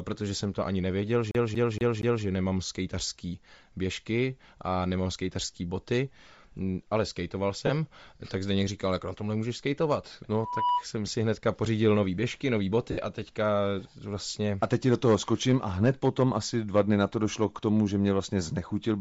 protože jsem to ani nevěděl, že nemám skejtařský běžky a nemám skejtařský boty, ale skateoval jsem, tak Zdeněk říkal, jak na tomhle můžeš skateovat. No, tak jsem si hnedka pořídil nový běžky, nový boty a teďka vlastně... A teď do toho skočím a hned potom asi dva dny na to došlo k tomu, že mě vlastně znechutil